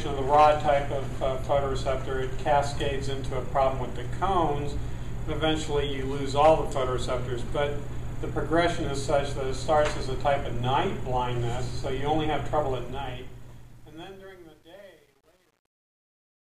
of the rod type of uh, photoreceptor. It cascades into a problem with the cones. Eventually, you lose all the photoreceptors. But the progression is such that it starts as a type of night blindness, so you only have trouble at night. And then during the day, later, you start to have this